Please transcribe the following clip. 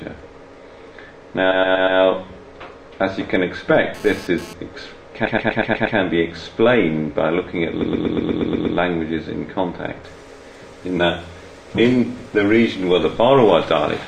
now as you can expect this is can be explained by looking at languages in contact in that in the region where the Barrawat dialect